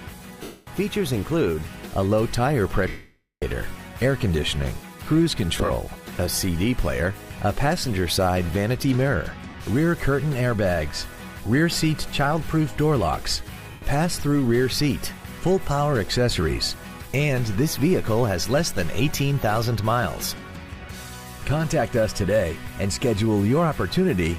Features include a low tire pressure indicator, air conditioning, cruise control, a CD player, a passenger side vanity mirror, rear curtain airbags, rear seat childproof door locks, pass-through rear seat, full power accessories, and this vehicle has less than 18,000 miles. Contact us today and schedule your opportunity